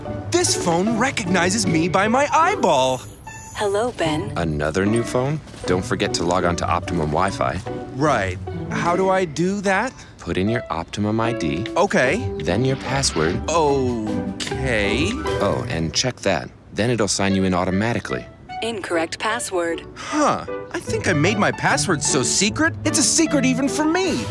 This phone recognizes me by my eyeball. Hello, Ben. Another new phone? Don't forget to log on to Optimum Wi-Fi. Right. How do I do that? Put in your Optimum ID. Okay. Then your password. Okay. Oh, and check that. Then it'll sign you in automatically. Incorrect password. Huh. I think I made my password so secret, it's a secret even for me.